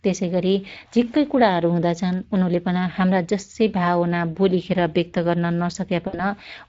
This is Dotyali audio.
त्यसैगरी झीक्कै कुणाहरु हुदाछन उनुले पन हाम्रा जस्साई भावना बोलीखेर व्यक्त्त गर्न नसक्यापन